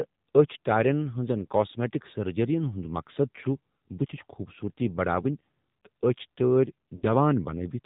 أچھ ٹارٮ۪ن ہنزن کاسمیٹک سرجریَن ہُنٛد مقصد چھُ بٔتھِچ خوٗبصورتی بڑاوٕنہِ تہٕ أچھ ٹٲرۍ جوان بنٲوِتھ